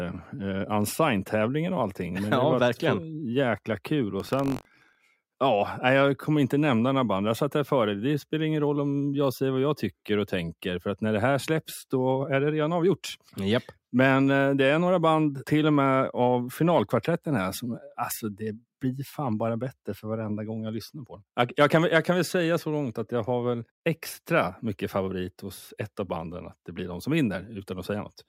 Unsigned-tävlingen och allting. Men det ja, varit verkligen. Jäkla kul. Och sen, ja, jag kommer inte nämna några band. Jag satt här före. Det spelar ingen roll om jag säger vad jag tycker och tänker. För att när det här släpps, då är det redan avgjort. Yep. Men eh, det är några band, till och med av finalkvartetten här, som alltså det blir fan bara bättre för varenda gång jag lyssnar på den. Jag, kan, jag kan väl säga så långt att jag har väl extra mycket favorit hos ett av banden, att det blir de som vinner utan att säga något.